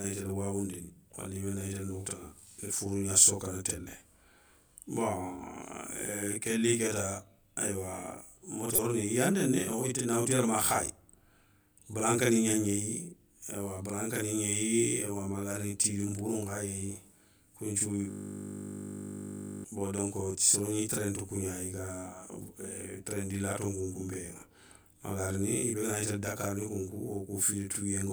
ganagni télé waoundé ni, mali béndagni télé nokho tana, i na fourou gna sokana télé, bon ké li kéta eywa motor ni i ya ndéné na woutou yéré ma khayes, balankani gnagnéyi, eywa balankani gnéyi maga rini tidi npourou nkha yéyi. Kounthiouyi bon donko soro gni téréné ti kougna, i ga é térendi lato nkounkou npéyé ŋa maga rini i bé gana gni télé dakar ni kounkou wokou fi da touwiyé